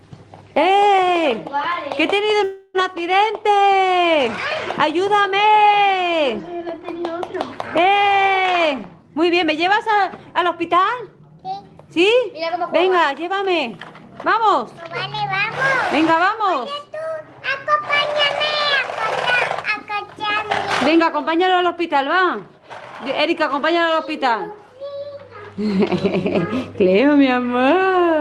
¡Eh! ¡Que he tenido un accidente! ¡Ayúdame! ¡Eh! Muy bien, ¿me llevas al hospital? Sí. ¿Sí? Venga, llévame. ¡Vamos! Vale, vamos. Venga, vamos. Venga, acompáñalo al hospital, va. Erika, acompáñala al hospital. Cleo, mi amor.